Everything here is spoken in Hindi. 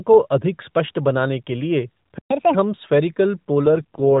को अधिक स्पष्ट बनाने के लिए फिर से हम स्फ़ेरिकल पोलर